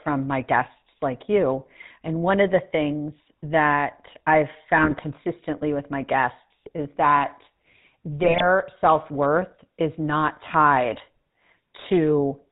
from my guests like you. And one of the things that I've found consistently with my guests is that their self worth is not tied to